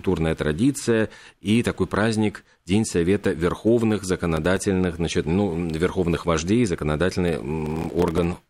культурная традиция и такой праздник День Совета Верховных Законодательных, значит, ну, Верховных Вождей, законодательный орган